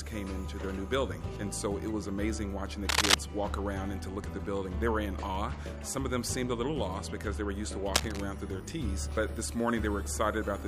came into their new building. And so it was amazing watching watching the kids walk around and to look at the building. They were in awe. Some of them seemed a little lost because they were used to walking around through their tees, but this morning they were excited about the